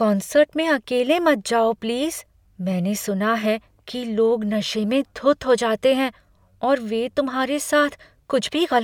Concert में अकेले मत जाओ प्लीज़। मैंने सुना है कि लोग नशे में धुत हो जाते हैं और वे तुम्हारे साथ कुछ भी